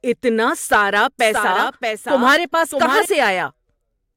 اتنا سارا پیسہ تمہارے پاس کہاں سے آیا؟